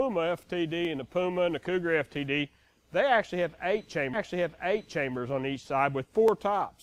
Puma FTD and the Puma and the Cougar FTD, they actually have eight chambers on each side with four tops.